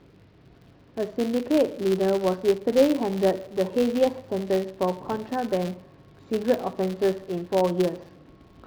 a syndicate leader was yesterday handed the heaviest sentence for contraband cigarette offences in four years